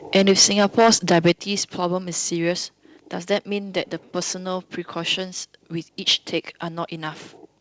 and if Singapore's diabetes problem is serious does that mean that the personal precautions we each take are not enough